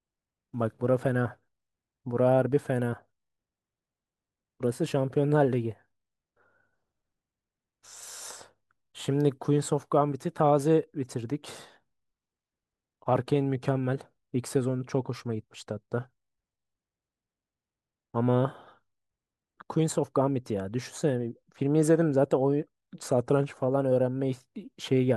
Bak bura fena. Bura harbi fena. Burası Şampiyonlar Ligi. Şimdi Queens of Gambit'i taze bitirdik. Arcane mükemmel. İlk sezonu çok hoşuma gitmişti hatta. Ama Queens of Gambit ya. Düşünsene filmi izledim zaten oyun satranç falan öğrenme is- şeyi